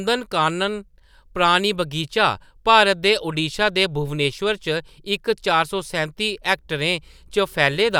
नंदनकानन प्राणी बगीचा भारत दे ओडिशा दे भुवनेश्वर च इक चार सौ सैंती हेकटरें च फैले